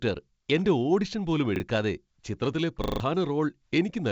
എന്റെ ഓഡിഷൻ പോലും എടുക്കാതെ ചിത്രത്തിലെ പ്രധാന റോൾ എനിക്ക്